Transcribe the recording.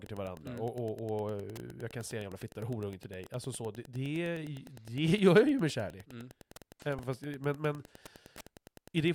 till varandra mm. och, och, och, eh, jag kan säga jävla fittare eller horunge till dig. Alltså så, det, det, det gör jag ju med kärlek. Mm. Fast, men, men är det